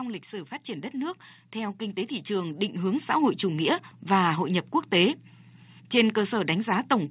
lịch sử phát triển đất nước theo kinh tế thị trường định hướng xã hội chủ nghĩa và hội nhập quốc tế. Trên cơ sở đánh giá tổng